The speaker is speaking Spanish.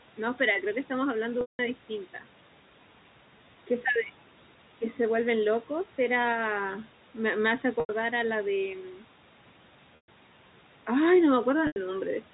No, espera, creo que estamos hablando una distinta. Que esa de que se vuelven locos era... Me, me hace acordar a la de... mm, Ay, no me acuerdo el nombre de este